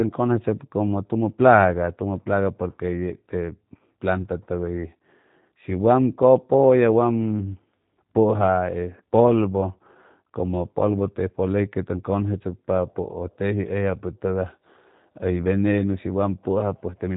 toy conosestucpa como tumo plaga, tumo plaga bosque e te planta tugay, shi wam copoya wam puja, poluvo como poluvo le foley que toy conyestescopopo o teji, ellapo tugay toy. Venenu shiy wam puja te min